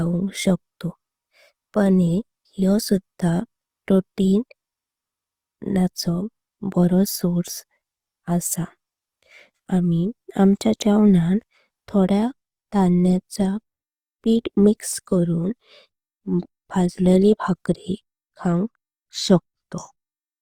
खाऊंक शकतोपनीर यो। सुध्हा प्रोटीइन आणि फायबर। असलोलो एक बारो प्रॉडक्ट आमी आमच्य। जेवणांत थोड्य धान्याचा पीठ मिक्स करून। भज्लाली भाकरी खाऊंक शकतो।